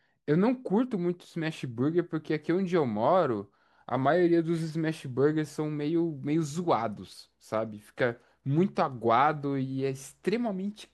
eu não curto muito Smash Burger porque aqui onde eu moro, a maioria dos Smash Burgers são meio, meio zoados, sabe? Fica muito aguado e é extremamente